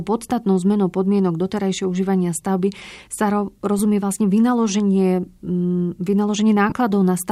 podstatnou zmenou podmienok doterajšieho užívania stavby sa rozumie vlastne vynaloženie, mm, vynaloženie nákladov na